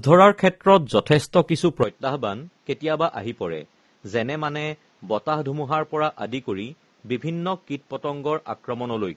ধৰাৰ ক্ষেত্ৰত যথেষ্ট কিছু প্ৰত্যাহ্বান কেতিয়াবা আহি পৰে যেনে মানে বতাহ-ধুমুহাৰ পৰা আদি কৰি বিভিন্ন কীট-পতংগৰ আক্ৰমণলৈকে